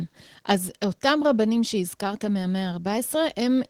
אז אותם רבנים שהזכרת מהמאה ה-14, הם